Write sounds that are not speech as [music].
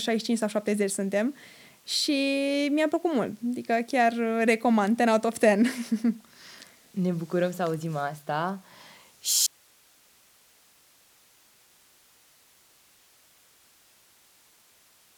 65 sau 70 suntem și mi-a plăcut mult. Adică chiar uh, recomand 10 out of 10. [laughs] ne bucurăm să auzim asta și,